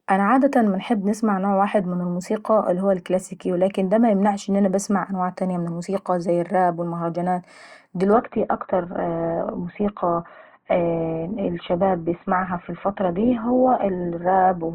انا عادة ما نحب نسمع نوع واحد من الموسيقى وهو الموسيقى الكلاسيكية، ولكن دا ميمنعش ان انا نسمع أنواع تانية من الموسيقى زي الراب والمهراجانات. دلوكتي الموسيقى اللي عيسمعها الشباب الفترة داي هي الراب